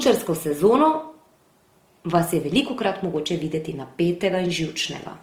smučarsko sezono vas je velikokrat mogoče videti napetega in živčnega.